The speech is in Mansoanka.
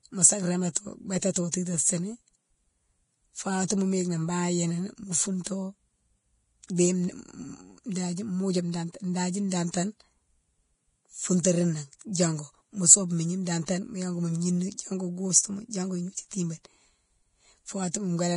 mosa réméti bétati wo titane sini fa watima mo yike bane yénini, mo founto déye dadjima, moudjia, dadji dantane, fountrinan diongou mo soube migni dantane mo yongou mo gnina, diongou goustouma, diongou tibate, fo watima wélani